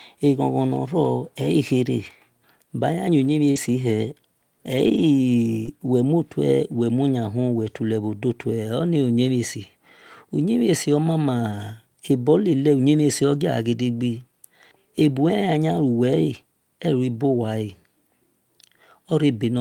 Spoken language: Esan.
eghon-igho nor ro eyikhere bar ya yin uyi mhie si ye ee wel muo tue wel mu yan bu wel tule bho do tue e o ni uyimhie si uyi mhies omama ebeluyin mhie si ogia gidigbi ebuwele ayan luwel elui bo wale ore-benor